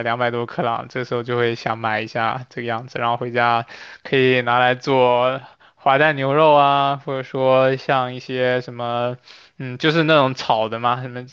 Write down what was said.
两百多克朗，这时候就会想买一下这个样子，然后回家可以拿来做滑蛋牛肉啊，或者说像一些什么。嗯，就是那种炒的嘛，什么